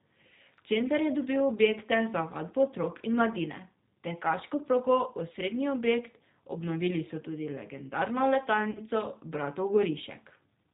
Center je dobil objekte za vadbo otrok in mladine, tekaško progo, osrednji objekt, obnovili so tudi legendarno letalnico bratov Gorišek.